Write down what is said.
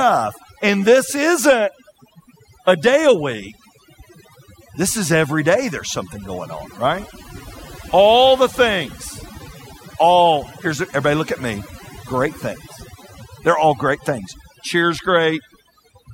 stuff. And this isn't a day a week, this is every day there's something going on, right? All the things, all, here's everybody look at me, great things. They're all great things. Cheer's great